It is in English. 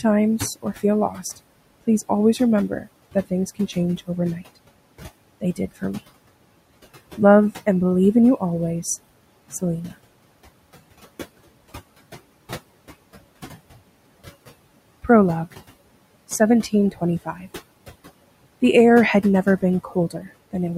times or feel lost, please always remember that things can change overnight. They did for me. Love and believe in you always, Celina. Prologue, 1725. The air had never been colder than it